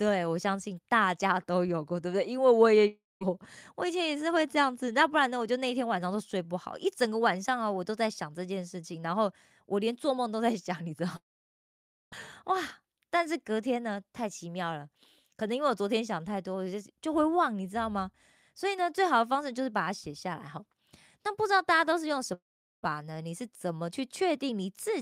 对，我相信大家都有过，对不对？因为我也过，我以前也是会这样子，那不然呢，我就那天晚上都睡不好，一整个晚上啊，我都在想这件事情，然后我连做梦都在想，你知道哇！但是隔天呢，太奇妙了，可能因为我昨天想太多，就就会忘，你知道吗？所以呢，最好的方式就是把它写下来哈。那不知道大家都是用什法呢？你是怎么去确定你自